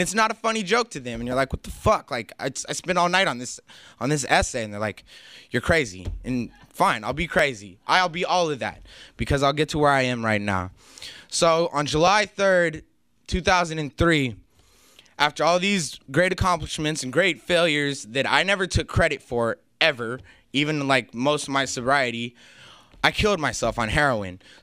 it's not a funny joke to them. And you're like, what the fuck? Like, I, I spent all night on this on this essay, and they're like, you're crazy. And fine, I'll be crazy. I'll be all of that because I'll get to where I am right now. So on July 3rd, 2003, after all these great accomplishments and great failures that I never took credit for ever, even like most of my sobriety, I killed myself on heroin.